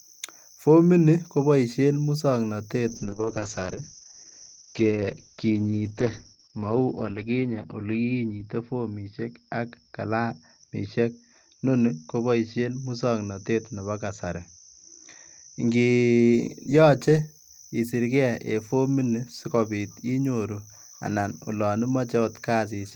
,fomini koboisien musoknotet nebo kasari kinyitee mou ole kinyee oli kikinyitee fomisiek ak kalamisiek inoni koboisien musoknotet nebo kasari ,yoche isirkee en fomini sikobit inyoru anan olo imoche oot kasisiek